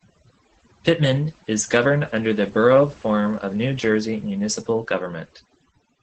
Pitman is governed under the Borough form of New Jersey municipal government.